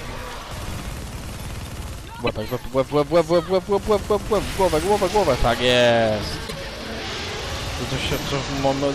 Łeb, łeb, łeb, łeb, łeb, łeb, łeb, łeb, łeb, łeb, łeb, głowę, głowę, głowę, tak jest! To się, co mamy